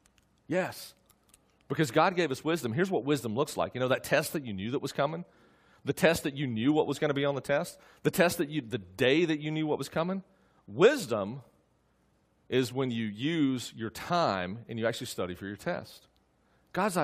Yes. Because God gave us wisdom. Here's what wisdom looks like. You know, that test that you knew that was coming? The test that you knew what was going to be on the test? The test that you, the day that you knew what was coming? Wisdom is when you use your time and you actually study for your test. God's like,